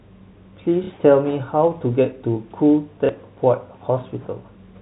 please tell me how to get to Khoo Teck Puat Hospital